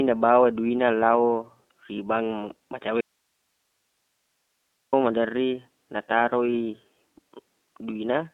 nabawa dui na lao ri bang macaweq maderri nataroi dui na